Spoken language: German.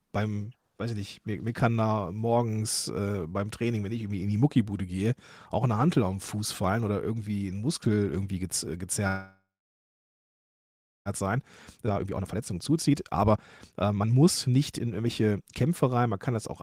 beim weiß ich nicht, mir, mir kann da morgens äh, beim Training, wenn ich irgendwie in die Muckibude gehe, auch eine Hantel am Fuß fallen oder irgendwie ein Muskel irgendwie gez, gezerrt sein. Es da irgendwie auch eine Verletzung zuzieht, aber äh, man muss nicht in irgendwelche Kämpfe rein, man kann das auch